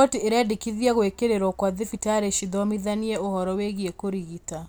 ĩrendekithia gũĩkĩrĩrũo kwa thibitarĩ cithomithanie ũhoro wĩĩgiĩ kũĩrigita